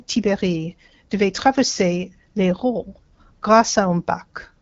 Saint-Thibéry devait traverser l'Hérault grâce à un bac.